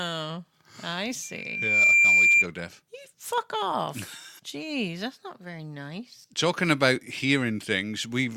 I see. Yeah, I can't wait to go deaf. You fuck off. Jeez, that's not very nice. Talking about hearing things, we've